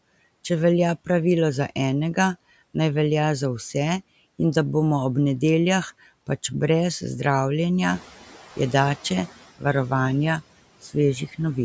če velja pravilo za enega, naj velja za vse in da bomo ob nedeljah pač brez zdravljenja, jedače, varovanja, svežih